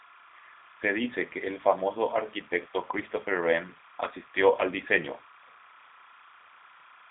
Se dice que el famoso arquitecto Christopher Wren asistió al diseño.